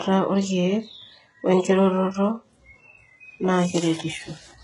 olkeek we nkiroroto na keretisho.